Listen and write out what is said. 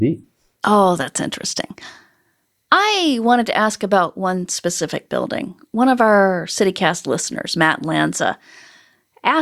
be. Oh, that's interesting. I wanted to ask about one specific building. One of our CityCast listeners, Matt Lanza,